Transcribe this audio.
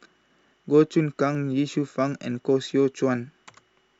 Goh Choon Kang Ye Shufang and Koh Seow Chuan